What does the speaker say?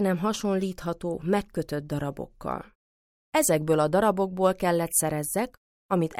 nem hasonlítható, megkötött darabokkal. Ezekből a darabokból kellett szerezzek, amit